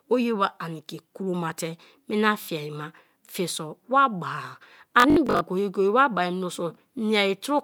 oye wa an ke kro ma te minai fiai ma fi so wa ba-a, ani gba go- go-e wa baa mioso mie troko